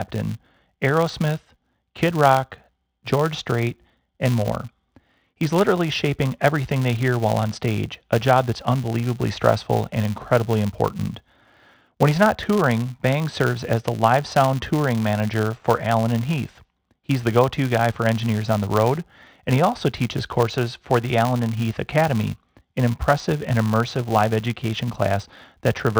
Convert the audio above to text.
Clapton, Aerosmith, Kid Rock, George Strait, and more. He's literally shaping everything they hear while on stage, a job that's unbelievably stressful and incredibly important. When he's not touring, Bang serves as the live sound touring manager for Allen and Heath. He's the go to guy for engineers on the road, and he also teaches courses for the Allen and Heath Academy, an impressive and immersive live education class that